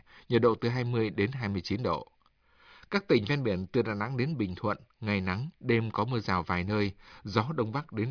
nhiệt độ từ 20 đến 29 độ. Các tỉnh ven biển từ Đà Nẵng đến Bình Thuận, ngày nắng, đêm có mưa rào vài nơi, gió đông bắc đến